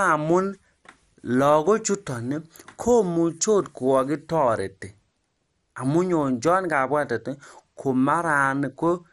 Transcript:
amun lagochuton komuchon kokakitoreti amu nyonjwai kabwatet ko mara